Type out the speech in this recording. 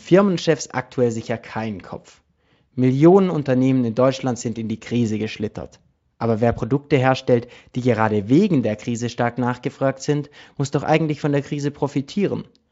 Firmenchefs aktuell sicher keinen Kopf. Millionen Unternehmen in Deutschland sind in die Krise geschlittert. Aber wer Produkte herstellt, die gerade wegen der Krise stark nachgefragt sind, muss doch eigentlich von der Krise profitieren.